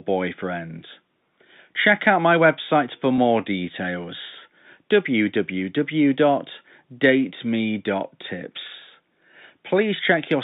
boyfriend. Check out my website for more details www.dateme.tips. Please check your